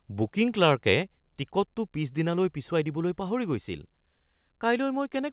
Booking ক্লাৰ্কে টিকটটো পিছদিনালৈ পিছুৱাই দিবলৈ পাহৰি গৈছিল। কাইলৈ মই